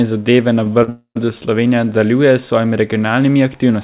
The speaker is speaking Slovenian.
zadeve na Brdu Slovenija nadaljuje s svojimi regionalnimi aktivnostmi.